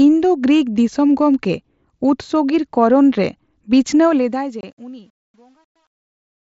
Indo Greek ᱫᱤᱥᱚᱢ ᱜᱚᱢᱠᱮ ᱩᱫᱥᱚᱜᱤᱨ ᱠᱚᱨᱚᱱ ᱨᱮ ᱵᱤᱪᱷᱱᱟᱹᱣ ᱞᱮᱫᱟᱭ ᱡᱮ, ᱩᱱᱤ ᱵᱚᱸᱜᱟ ᱠᱚᱣᱟ ᱵᱚᱸᱜᱟ